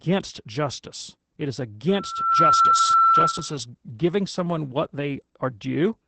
against justice. It is against justice. Justice is giving someone what they are due.